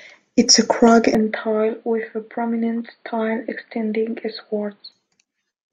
It is a crag and tail with a prominent tail extending eastwards.